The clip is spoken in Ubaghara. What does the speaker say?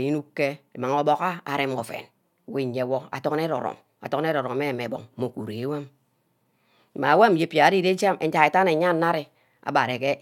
educk we isunor gee eyerk edunk ishi, ke eyio nga ari gam inuck, iri-nuck ke imang obuck ah reme ouen we iye-wor adorn ere-rome, adorn ere-rome mmeh buuk mmeh uguru wor, mma wor ibiam ire jam, ada-don ayeaha arear imagee